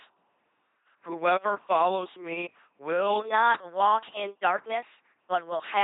Whoever follows me will not walk in darkness, but will